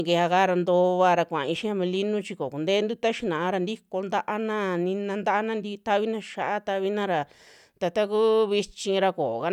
nikejea kara ntuoara kuai xiaa molino chi kokunteentu ta xinaara ntikoo ta'ana, nina ta'ana tii tavina xá'a tavina ra ta takuu vichi ra kokana